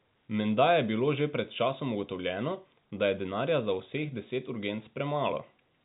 Menda je bilo že pred časom ugotovljeno, da je denarja za vseh deset urgenc premalo.